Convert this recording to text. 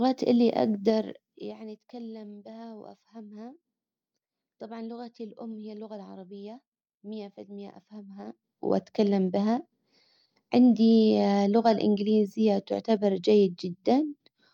اللي اقدر يعني اتكلم بها وافهمها. طبعا لغتي الام هي اللغة العربية مئة في المئة افهمها واتكلم بها. عندي اللغة الانجليزية تعتبر جيد جدا.